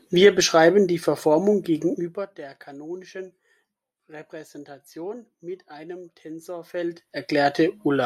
Wir beschreiben die Verformung gegenüber der kanonischen Repräsentation mit einem Tensorfeld, erklärte Ulla.